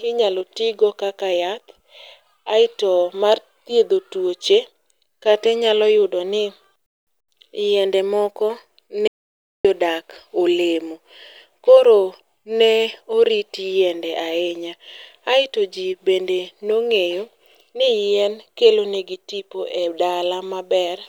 inyalo tigo kaka yath, aeto mar thiedho tuoche, kata inyalo yudo ni yiende moko ne jodak olemo. Koro ne oriti yende ahinya. Aeto ji bende nong'eyo ni yien kelo negitipo e dala maber